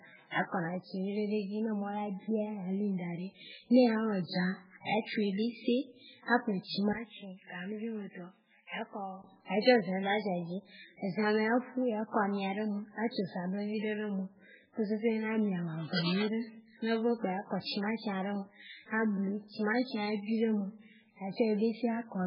a kɔna tsi viɖe ɖe edzi ne mɔlua bia, ya lũi daɖe ne ya wɔ dza, a tsu ebese, a ƒle tsimatsi kanuvi me tɔ a kɔ-ya tsɔ zea de dzo dzi. Eze mea ƒu ya kɔ amia ɖe me, a tso sablɛ viɖe ɖe me ku susu bena amia ya ʋe nyuiɖe. Ne eve kpɔa a kɔ tsimatsi ɖ me, a blui. Tsimatsi ya ebi le me a tsɔ ebesea kɔɖe